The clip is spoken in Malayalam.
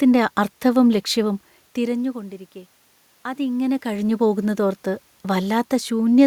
അർത്ഥവും ലക്ഷ്യവും തിരഞ്ഞുകൊണ്ടിരിക്കെ അതിങ്ങനെ കഴിഞ്ഞുപോകുന്നതോർത്ത് വല്ലാത്ത ശൂന്യത